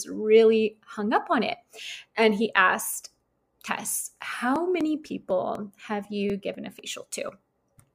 really hung up on it. And he asked, Tess, how many people have you given a facial to?